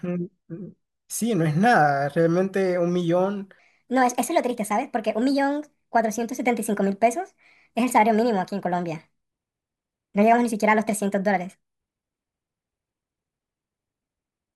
un- un- sí, no es nada. Realmente un millón. No, es, eso es lo triste, ¿sabes? Porque un millón cuatrocientos setenta y cinco mil pesos es el salario mínimo aquí en Colombia. No llegamos ni siquiera a los 300 dólares.